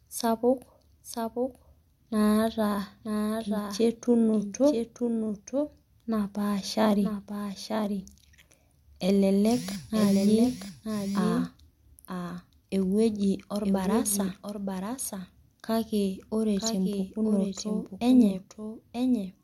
sapuk naata enchetunoto napaashari, elelek naaji naa ewueji olbarasa, kake ore te empukunoto enye